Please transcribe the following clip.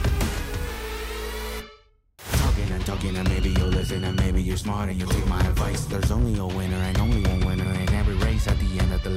talking and talking and maybe you listen and maybe you're smart and you will take my advice There's only a winner and only one winner in every race at the end of the